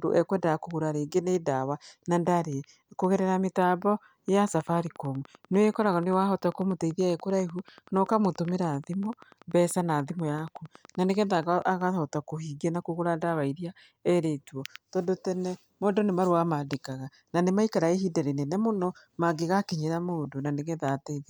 ekwendaga kũgũra rĩngĩ nĩ ndawa na ndarĩ. Kũgerera mĩtambo ya Safaricom, nĩ wĩkoraga nĩ wahota kũmũteithia wĩ kũraihu, na ũkamũtũmĩra thimũ, mbeca na thimũ ĩyo yaku, na nĩgetha agahota kũhingia na kũgũra ndawa irĩa erĩtwo. Tondũ tene, mũndũ nĩ marũa mandĩkaga, na nĩ maikraga ihinda rĩnene mũno mangĩgakinyĩra mũndũ, na nĩgetha ateithĩke.